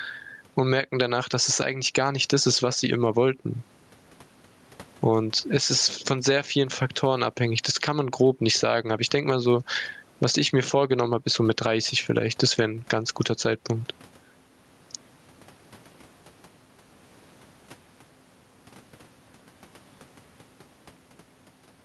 und merken danach, dass es eigentlich gar nicht das ist, was sie immer wollten. Und es ist von sehr vielen Faktoren abhängig. Das kann man grob nicht sagen, aber ich denke mal so, was ich mir vorgenommen habe, ist so mit 30 vielleicht. Das wäre ein ganz guter Zeitpunkt.